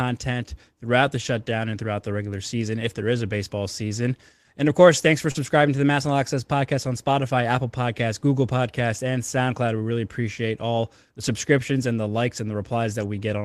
content throughout the shutdown and throughout the regular season, if there is a baseball season. And of course, thanks for subscribing to the MASN Access podcast on Spotify, Apple Podcasts, Google Podcasts, and SoundCloud. We really appreciate all the subscriptions and the likes and the replies that we get on